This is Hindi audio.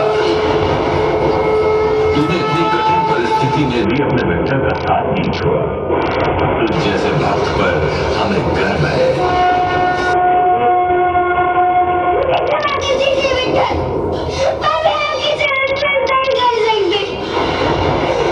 स्थिति में भी अपने मित्र का साथ नहीं छोड़ा तुझ तो जैसे भक्त पर हमें गर्व है